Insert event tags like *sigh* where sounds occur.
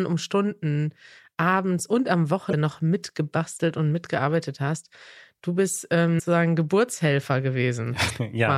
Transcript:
um Stunden abends und am Wochenende noch mitgebastelt und mitgearbeitet hast. Du bist ähm, sozusagen Geburtshelfer gewesen. *laughs* ja,